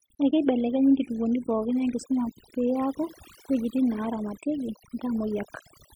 Ekeibelekenyi nkituoni pookin enkisuma peeku wuejitin naaramatieki iltamoyiak.